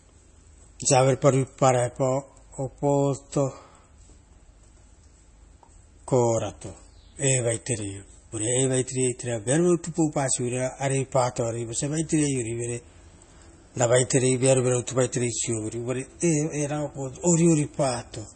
osia aupa vuipa paraepao opoto ora korato uvare evaiterei vearopievira rutu poupasiviro ora arei patoare, vosia vaitere aiorivere ravaitai vearovira rutu vatooi sovorivere ora era opoto oriori pato,